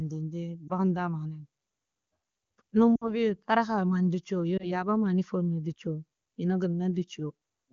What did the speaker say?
ambandindi ba hundã mannu. Numo bui-ĩ karahaa mannu du čûo, yoo yaaba mannu fônne du čûo, yunu gunna du čûo.